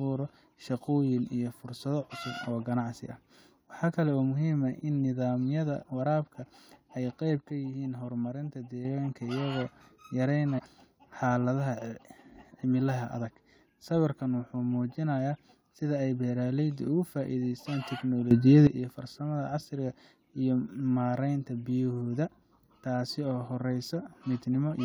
aburo shaqoyin iyo fursado cusub oo ganacsi ah. Waxa kale oo muhim ah in nidamyada warabka ay qeyb kayihin horimarinka deganka iyago yareynaya xaladaha cimilaha adag . Sawirkan wuxu mujinaya sidaa ay beraleyda oga faideystan teknolojiyada iyo farsamadha casriga ah mareynta biyahodha taso horesa midnima iyo.